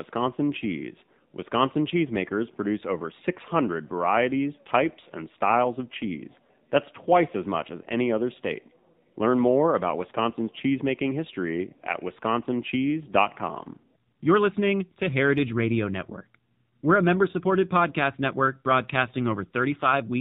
Wisconsin Cheese. Wisconsin cheesemakers produce over 600 varieties, types, and styles of cheese. That's twice as much as any other state. Learn more about Wisconsin's cheesemaking history at wisconsincheese.com. You're listening to Heritage Radio Network. We're a member supported podcast network broadcasting over 35